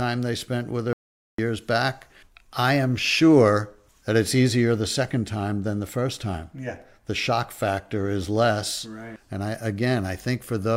time they spent with her years back. I am sure that it's easier the second time than the first time. Yeah the shock factor is less. Right. And I again, I think for